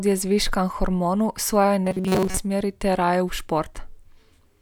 z viškom hormonov, svojo energijo usmerite raje v šport.